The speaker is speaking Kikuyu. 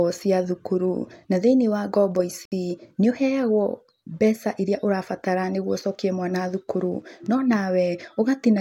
cia thukuru. Na thĩiniĩ wa ngombo ici, nĩũheagũo mbeca iria ũrabatara nĩguo ũcokie mwana thukuru. No nawe, ũgatinagio